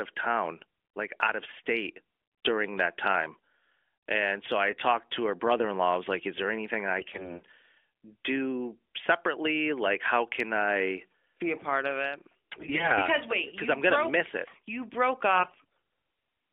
of town like out of state during that time. And so I talked to her brother in law. I was like, is there anything I can do separately? Like, how can I be a part of it? Yeah. Because wait, because I'm going to miss it. You broke up.